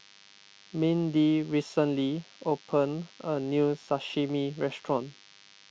Mindy recently opened a new Sashimi restaurant